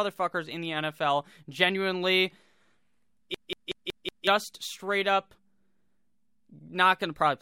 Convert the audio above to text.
motherfuckers in the NFL, genuinely just straight up not going to probably